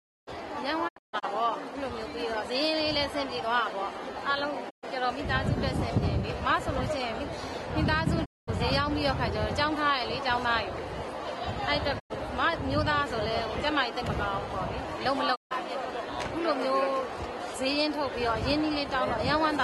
အရန်ဝမ်းတာတာပေါ့အဲ့လိုမျိုးပြီးတော့ဈေးလေးလည်းဆင်ပြေသွားတာပေါ့အားလုံးကျွန်တော်မိသားစုအတွက်ဆင်ပြေပြီမဆိုလို့ရှိရင်မိသားစုအိုဈေးရောက်ပြီးတော့ခါကျတော့ចောင်းထားရလေចောင်းသားရအဲ့တက်ုမမျိုးသားဆိုလဲကျမကြီးတက်မကောင်းပေါ့လေလုံမလုိုင်ဘူးလိုမျိုးဈေးရင်ထုတ်ပြီးတော့ရင်းနှီးလေးတောင်းတော့အရန်ဝမ်းတ